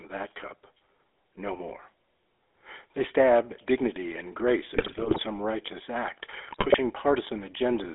that cup, no more. They stab dignity and grace as though some righteous act, pushing partisan agendas